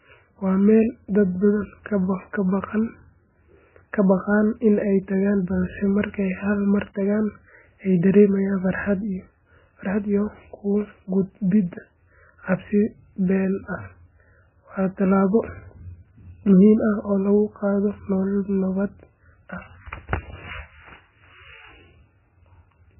Waa meel dad badan ka baqaan in ay tagaan balse markay hal mar tagaan ay dareemaan farxad iyo ka gudbidda cabsi been ah. Waa tallaabo muhiim ah oo lagu gaadho nolol nabad ah.